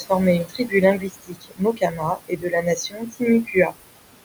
formaient une tribu linguistique Mocama et de la Nation Timucua.